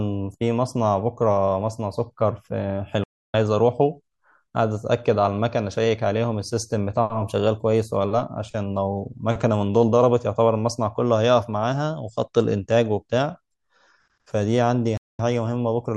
في مصنع بكره مصنع سكر في حلوان عايز اروحه قاعد اتاكد على المكنه اشيك عليهم السيستم بتاعهم شغال كويس ولا لا عشان لو مكنه من دول ضربت يعتبر المصنع كله هيقف معاها وخط الانتاج وبتاع فدي عندي حاجه مهمه بكره